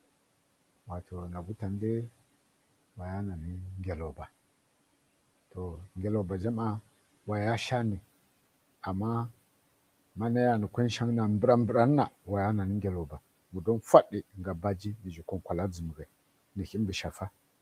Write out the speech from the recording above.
wato na gwutanǝ dau waya nani ngyaloba to ngyaloba zha ˈmna waya sha ni ama ma naiya nǝ kwaishangyǝ na mbǝra mbran na waya naǝ ngaloba guda mfwaɗi nga baji nǝzhi kwankwala dzimǝghai nǝ khi mbǝ shafa